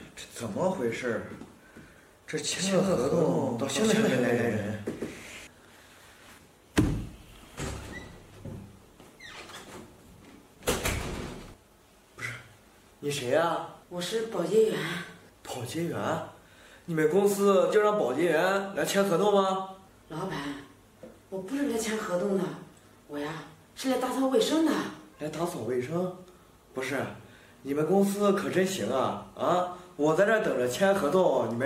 怎么回事这签个合同到现在还没来人。不是，你谁呀？我是保洁员。保洁员？你们公司就让保洁员来签合同吗？老板，我不是来签合同的，我呀是来打扫卫生的。来打扫卫生？不是，你们公司可真行啊！啊！我在这等着签合同，你们